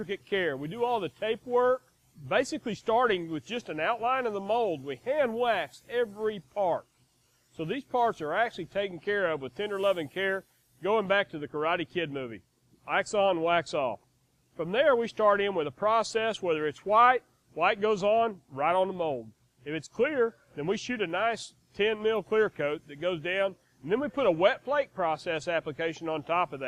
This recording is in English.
intricate care. We do all the tape work, basically starting with just an outline of the mold. We hand wax every part. So these parts are actually taken care of with tender loving care, going back to the Karate Kid movie. Wax on, wax off. From there, we start in with a process, whether it's white, white goes on, right on the mold. If it's clear, then we shoot a nice 10 mil clear coat that goes down, and then we put a wet flake process application on top of